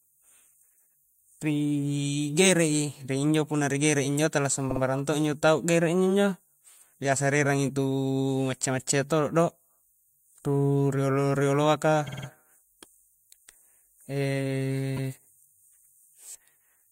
rii gerek i, ri injo punna ri gerek injo tala sambarang todo tau a'gerek injo-njo biasa ri erangi ri tu macca-macca iya todo do tu riolo-rioloa ka